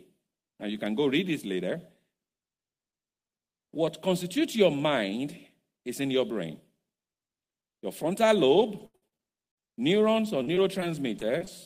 and you can go read this later, what constitutes your mind is in your brain. Your frontal lobe, neurons or neurotransmitters,